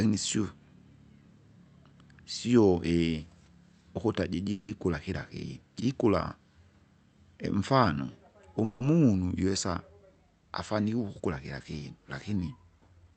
lakini sio- sio i- ukuta jijikula kira kinu, jikula, mfano umunu jiwesa, afanikiwe ukukula kila kinu, lakini